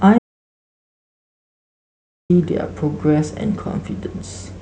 I see their progress and confidence